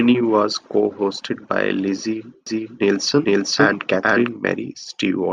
was co-hosted by Leslie Nielsen and Catherine Mary Stewart.